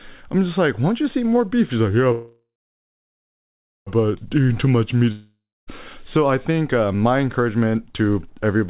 I'm just like, why don't you see more beef? He's like, yeah, but eating too much meat So I think uh, my encouragement to everybody